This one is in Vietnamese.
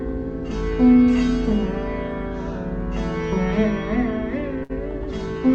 head.